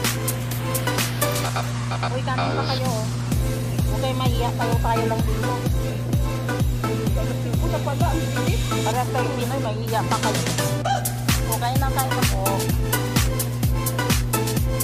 Uy, kanin pa kayo oh. Huwag kayo mahiya, tayo tayo lang dito. Parang tayong Pinoy, mahiya pa kayo.